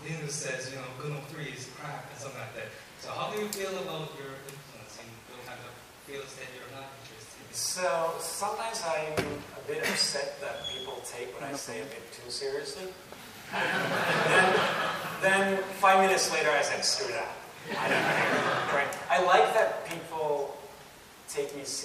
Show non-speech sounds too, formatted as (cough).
Linus says, you know, GNOME 3 is crap, and something like that. So how do you feel about your influence in those kind of fields that you're not interested in? So sometimes I'm a bit upset that people take what I say a bit too seriously. (laughs) then, then five minutes later I said, screw that. I Right. I like that people take me